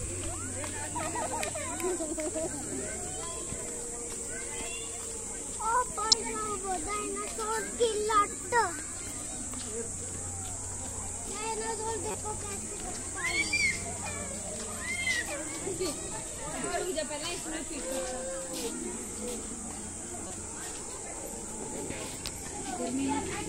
गर्मी